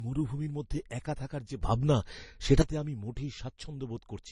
মরুভূমির মধ্যে একা থাকার যে ভাবনা, সেটাতে আমি মোটেই স্বাচ্ছন্দ্য বোধ করছি